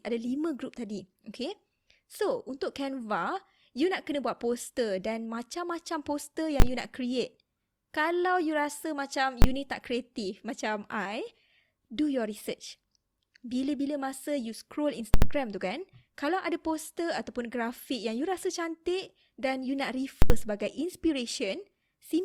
Ada lima group tadi. Okay. So, untuk Canva, you nak kena buat poster dan macam-macam poster yang you nak create kalau you rasa macam you ni tak kreatif macam I, do your research. Bila-bila masa you scroll Instagram tu kan, kalau ada poster ataupun grafik yang you rasa cantik dan you nak refer sebagai inspiration,